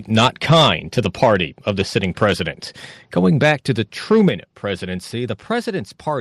not kind to the party of the sitting president. Going back to the Truman presidency, the president's party